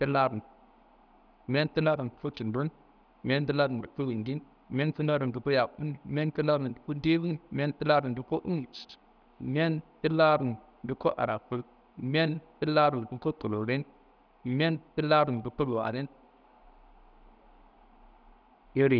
kalewu sallo cili